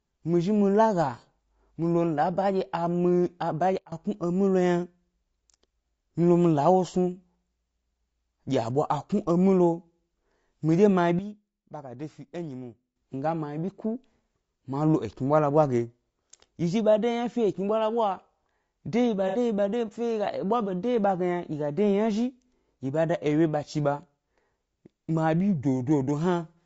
mi zhi mi laga mi lo mi la baɗye a mi baɗye a knu emi lo yna, mi la wo snu gi a ɓwa a knu emi lo, miɗye miabyi ɓa ga de fi enyi mo, mi ga mi abyi ku ma lo ekni ɓwa la ɓwa ge, yi zhi ɓa de yi yna fi e ekni ɓwala ɓwa lo, de yi ɓa de yi ɓa de fe yi ga ɓwa ɓe de yi ɓa ge yna yi ga de yi yna zhi, yi ɓa dá ewye ɓa chi ɓa, mi abyi dododo hna,